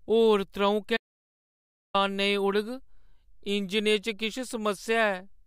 होर त्र'ऊं घैंटे उड़ान नेईं उडग। इंजनै च किश समस्या ऐ।